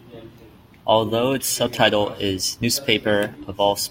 Although its subtitle is "newspaper of all